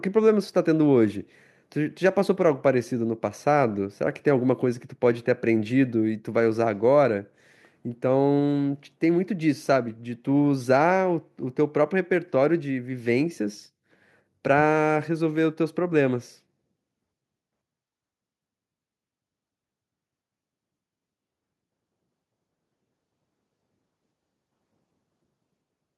que problemas tu tá tendo hoje? Tu, tu já passou por algo parecido no passado? Será que tem alguma coisa que tu pode ter aprendido e tu vai usar agora? Então, t- tem muito disso, sabe? De tu usar o, o teu próprio repertório de vivências pra resolver os teus problemas.